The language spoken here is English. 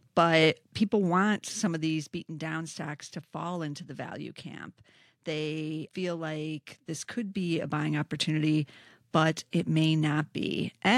but people want some of these beaten down stocks to fall into the value camp. They feel like this could be a buying opportunity but it may not be.